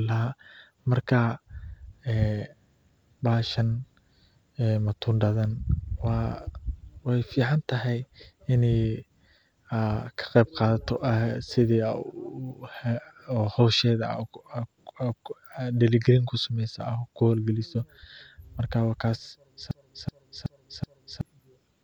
lahaa, waa muhiim inaad ka qeyb